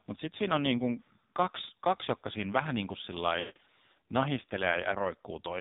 Mutta sitten siinä on niin kuin kaksi, kaksi, jotka siinä vähän niin kuin nahistelee ja roikkuu